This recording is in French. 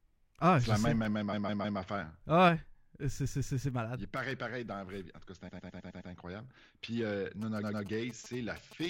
Ah, c'est la même, même, même, affaire. Ah ouais, c'est malade. Il est pareil, pareil dans la vraie vie. En tout cas, c'est incroyable. Puis euh, Nona Gay, c'est la fille